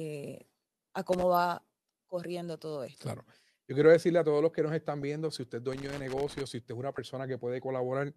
que a cómo va corriendo todo esto. Claro. Yo quiero decirle a todos los que nos están viendo, si usted es dueño de negocio, si usted es una persona que puede colaborar,